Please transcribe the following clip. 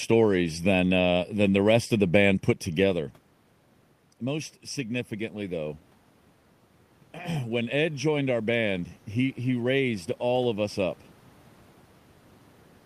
stories than uh, than the rest of the band put together. Most significantly, though, when Ed joined our band, he he raised all of us up